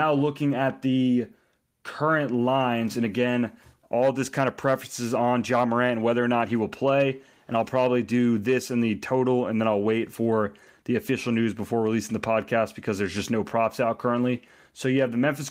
looking at the current lines, and again, all this kind of preferences on Ja Morant and whether or not he will play and I'll probably do this in the total, and then I'll wait for the official news before releasing the podcast because there's just no props out currently. So you have the Memphis